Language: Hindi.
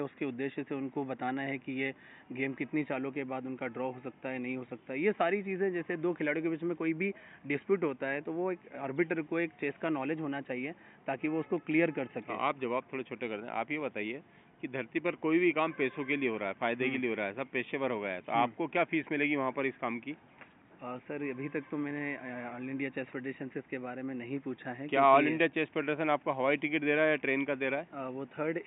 उसके उद्देश्य से उनको बताना है कि ये गेम कितनी चालों के बाद उनका ड्रॉ हो सकता है नहीं हो सकता ये सारी चीज़ें जैसे दो खिलाड़ियों के बीच में कोई भी डिस्प्यूट होता है तो वो एक आर्बिटर को एक चेस का नॉलेज होना चाहिए ताकि वो उसको क्लियर कर सके हाँ, आप जवाब थोड़े छोटे कर दें आप ये बताइए कि धरती पर कोई भी काम पैसों के लिए हो रहा है फायदे के हम्म। लिए हो रहा है सब पेशेवर हो गया है तो हम्म। आपको क्या फीस मिलेगी वहाँ पर इस काम की आ, सर अभी तक तो मैंने ऑल इंडिया चेस फेडरेशन से इसके बारे में नहीं पूछा है क्या ऑल इंडिया चेस फेडरेशन आपको हवाई टिकट दे रहा है या ट्रेन का दे रहा है आ, वो थर्ड